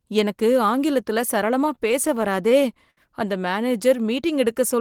எனக்கு ஆங்கிலத்தில சரளமாக பேசு வாராதே அந்த மேனேஜர் மீட்டிங் எடுக்க